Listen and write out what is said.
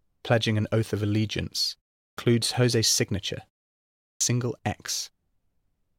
pledging an oath of allegiance, includes Jose's signature, a single X.